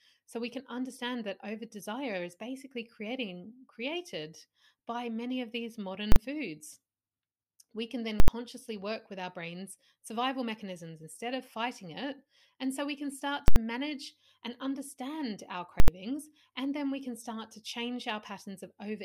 So we can understand that over desire is basically creating created by many of these modern foods. We can then consciously work with our brain's survival mechanisms instead of fighting it. And so we can start manage and understand our cravings, and then we can start to change our patterns of